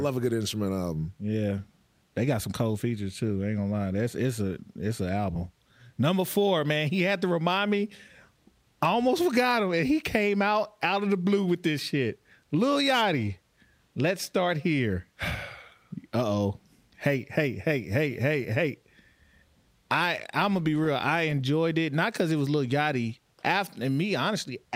love a good instrument album. Yeah, they got some cold features too. ain't gonna lie. That's it's a it's an album. Number four, man. He had to remind me. I almost forgot him, and he came out out of the blue with this shit. Lil Yachty. Let's start here. Uh oh. Hey, hey, hey, hey, hey, hey. I I'm gonna be real. I enjoyed it not because it was Lil Yachty. After and me, honestly,